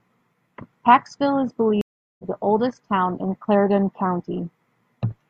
Paxville is believed the oldest town in Clarendon County.